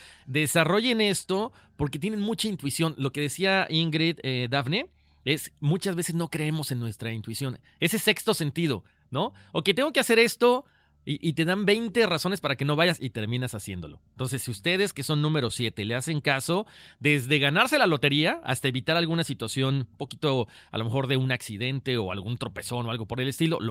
Desarrollen esto porque tienen mucha intuición. Lo que decía Ingrid eh, Daphne es, muchas veces no creemos en nuestra intuición. Ese sexto sentido, ¿no? O que tengo que hacer esto y, te dan 20 razones para que no vayas y terminas haciéndolo. Entonces, si ustedes que son número 7 le hacen caso, desde ganarse la lotería hasta evitar alguna situación, un poquito a lo mejor de un accidente o algún tropezón o algo por el estilo, lo